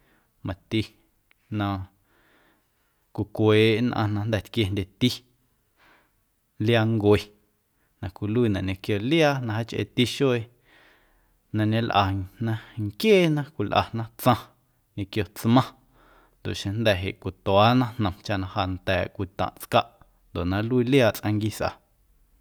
mati na cwicueeꞌ nnꞌaⁿ na jnda̱ tquiendyeti liaancue na cwiluiinaꞌ ñequio liaa na jaachꞌeeti xuee na ñelꞌana nquieena cwilꞌana tsaⁿ ñequio tsmaⁿ ndoꞌ xeⁿjnda̱ jeꞌ cwituaana jnom chaꞌ na jaanda̱a̱ꞌ cwii taⁿꞌ tscaꞌ ndoꞌ na nluii liaaꞌ tsꞌaⁿ nquiisꞌa.